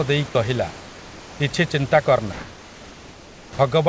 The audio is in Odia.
ଦେଇ କହିଲା, କିଛି ଚିନ୍ତା କର୍‌ନା, ଭଗବାନ୍